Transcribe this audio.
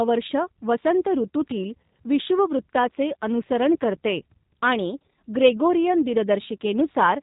नववर्ष वसंत ऋतूतील विषुववृत्ताचे अनुसरण करते आणि ग्रेगोरियन दिनदर्शिकेनुसार